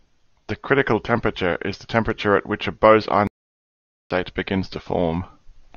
The critical temperature is the temperature at which a Bose-Einstein condensate begins to form.